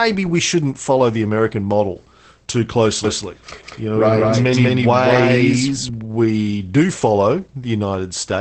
we shouldn't follow the American model too closely. You know, right. in, many ways we do follow the United States,